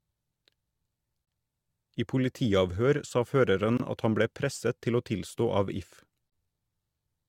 I politiavhør sa føreren at han ble presset til å tilstå av If.